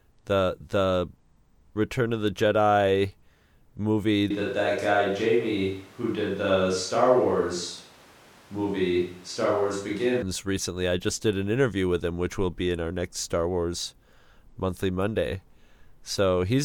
the the Return of the Jedi movie that that guy Jamie who did the Star Wars movie Star Wars Begins recently. I just did an interview with him, which will be in our next Star Wars Monthly Monday. So he's